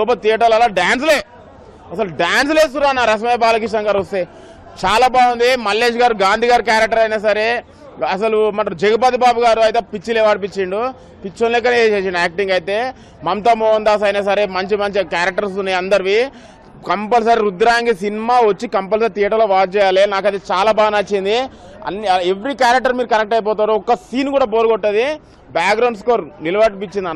లోపల థియేటర్లలో డ్యాన్స్లే అసలు డ్యాన్స్లు వేస్తున్నా రసమే బాలకృష్ణ గారు వస్తే చాలా బాగుంది మల్లేష్ గారు గాంధీ గారు క్యారెక్టర్ అయినా సరే అసలు మన జగపతి బాబు గారు అయితే పిచ్చిలే పిచ్చిండు పిచ్చోన్ లెక్కనే చేసేసిండు యాక్టింగ్ అయితే మమతా మోహన్ దాస్ అయినా సరే మంచి మంచి క్యారెక్టర్స్ ఉన్నాయి అందరివి కంపల్సరీ రుద్రాంగి సినిమా వచ్చి కంపల్సరీ థియేటర్లో వాచ్ చేయాలి నాకు అది చాలా బాగా నచ్చింది అన్ని ఎవ్రీ క్యారెక్టర్ మీరు కనెక్ట్ అయిపోతారు ఒక్క సీన్ కూడా బోర్ కొట్టది బ్యాక్గ్రౌండ్ స్కోర్ నిలబడిపించింది